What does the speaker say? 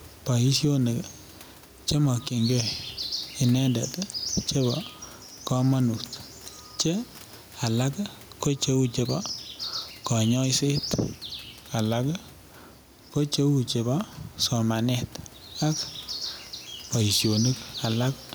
Baishonik chemakingei inendet ako kamanut Che alak ko chebo kanyaiset alak Kou chebo somanet ak Baishonik alak